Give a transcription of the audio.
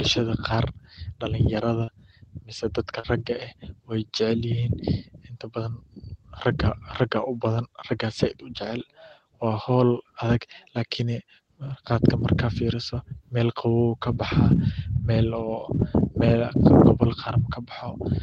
raga waay jecel yihiin, waa howl adag, meel qaboow